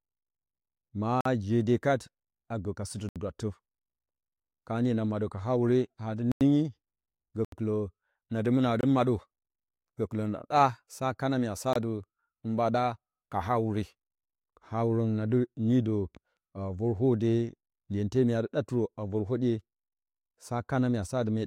ma jede kat a gə ka sɨtɨ dwattə ka niyə na madə ka ha wure ha dɨ ningyi gəkɨlə nadɨ muna dɨ madə gəkilə na sa kana mya sa dɨ hin ɓa da ka hawure hawurən nadɨ nidə o bor hwodye lentye myadɨ ɗa tɨrə a vor hwodiye sa kana mya satɨ mye